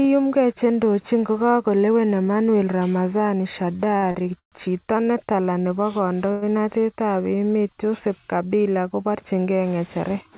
chekiyumkee chendochin kokalewen Emmanuel Ramazani Shadary, chito netala nebo kandoindetab emeet Joseph Kabila kobarchikee ngecheret